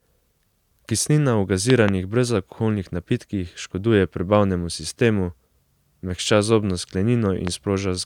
Kislina v gaziranih brezalkoholnih napitkih škoduje prebavnemu sistemu, mehča zobno sklenino in sproža